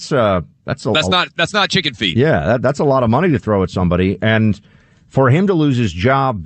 uh that's a, that's not that's not chicken feed. Yeah, that, that's a lot of money to throw at somebody, and for him to lose his job